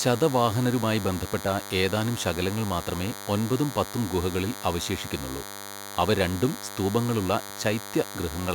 ശതവാഹനരുമായി ബന്ധപ്പെട്ട ഏതാനും ശകലങ്ങൾ മാത്രമേ ഒൻപതും പത്തും ഗുഹകളിൽ അവശേഷിക്കുന്നുള്ളൂ, അവ രണ്ടും സ്തൂപങ്ങളുള്ള ചൈത്യ ഗൃഹങ്ങളാണ്.